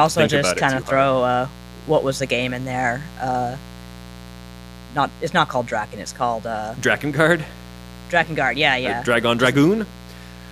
also just kind of throw uh, what was the game in there uh, not it's not called draken it's called uh Drakengard. yeah yeah dragon dragoon